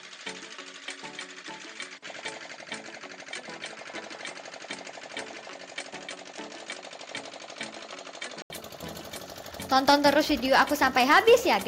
Tonton terus video aku sampai habis ya